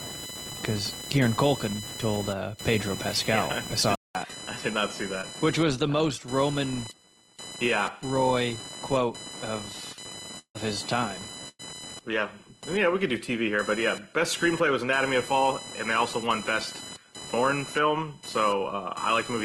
Oh because Kieran Culkin told uh, Pedro Pascal. yeah, I saw that. I did not see that. Which was the most Roman, yeah, Roy quote of of his time. Yeah, yeah, we could do TV here, but yeah, best screenplay was Anatomy of Fall, and they also won best foreign film. So uh, I like the movie a